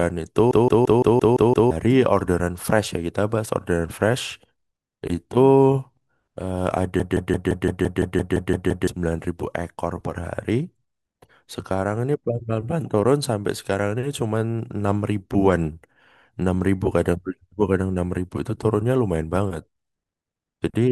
itu sehari orderan fresh ya kita bahas orderan fresh itu eh, ada 9.000 ekor per hari. Sekarang ini pelan-pelan turun sampai sekarang ini cuma 6 ribuan. 6 ribu kadang tujuh ribu kadang 6 ribu itu turunnya lumayan banget. Jadi